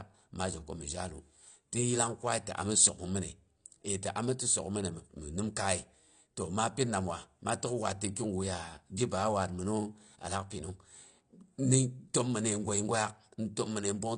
a ma jiko mhi jallu. Ti yillong kwayi ti ami sokhn minai. Ai ti ami sokn minai mi ninkaiye to pinnawa ma tok wad ti kiguh yah gi baa wad minu? A lak pinung ni tom minai gwai gwak ni tim minai